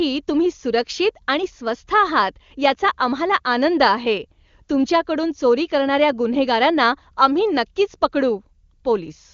तुम्ही सुरक्षित आणि स्वस्थ आहात याचा आम्हाला आनंद आहे. तुमच्याकडून चोरी करणाऱ्या गुन्हेगारांना आम्ही नक्कीच पकडू. पोलीस